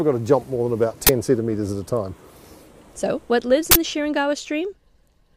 got to jump more than about 10 centimetres at a time. So what lives in the Shirin-Gawa stream?